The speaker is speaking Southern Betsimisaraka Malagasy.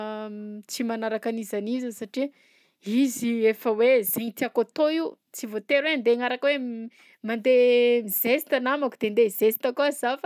tsy manaraka n'iza n'iza satria izy efa hoe zainy tiako atao io tsy voatery hoe andeha hanaraka hoe mandeha mizeste namako de andeha hizeste koa zaho fa